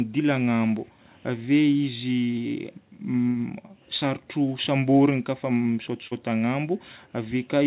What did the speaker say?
dilagnambo. Ave izy m- sarotro samborigna koafa mi-sautesaute agnambo. Ave ka